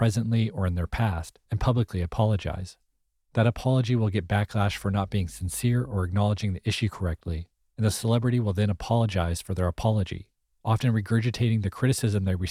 presently or in their past, and publicly apologize. That apology will get backlash for not being sincere or acknowledging the issue correctly, and the celebrity will then apologize for their apology, often regurgitating the criticism they